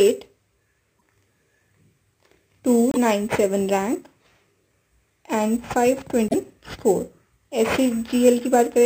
eight two nine seven rank and five twenty score S C G L की बात करें